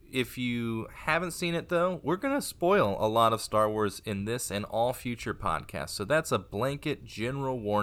if you haven't seen it though, we're gonna spoil a lot of Star Wars in this and all future podcasts. So that's a blanket general